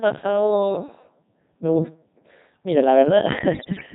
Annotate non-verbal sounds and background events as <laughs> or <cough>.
pasado, me gusta... Mira, la verdad, <laughs>